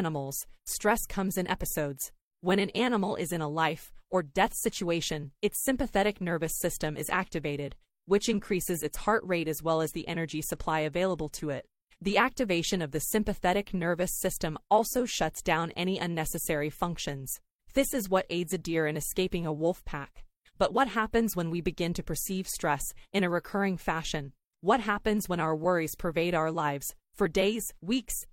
animals, stress comes in episodes. When an animal is in a life or death situation, its sympathetic nervous system is activated, which increases its heart rate as well as the energy supply available to it. The activation of the sympathetic nervous system also shuts down any unnecessary functions. This is what aids a deer in escaping a wolf pack. But what happens when we begin to perceive stress in a recurring fashion? What happens when our worries pervade our lives, for days, weeks,